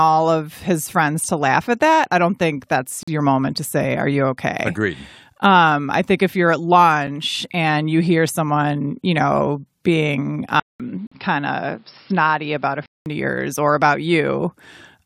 all of his friends to laugh at that, I don't think that's your moment to say, Are you okay? Agreed. Um, I think if you're at lunch and you hear someone, you know, being um, kind of snotty about a friend of yours or about you,